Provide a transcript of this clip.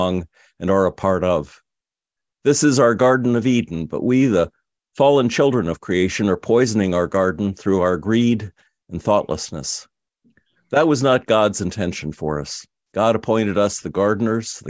among and are a part of. This is our Garden of Eden, but we, the fallen children of creation, are poisoning our garden through our greed and thoughtlessness. That was not God's intention for us. God appointed us the gardeners, the